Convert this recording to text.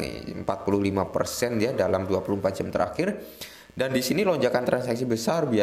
nih 45% ya dalam 24 jam terakhir. Dan di sini lonjakan transaksi besar